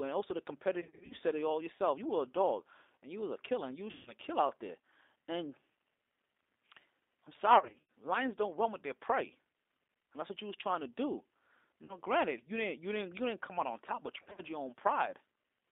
And also the competitor in you, you said it all yourself. You were a dog. And you was a killer and you was to kill out there. And I'm sorry, lions don't run with their prey. And that's what you was trying to do. granted, you didn't you didn't you didn't come out on top, but you had your own pride.